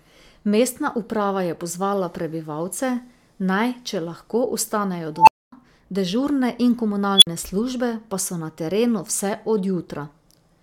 Mestna uprava je pozvala prebivalce, naj, če lahko, ostanejo dežurne in komunalne službe pa so na terenu vse od jutra.